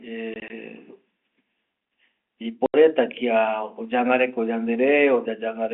ipuereta kia oyangareko yandere o yayangareko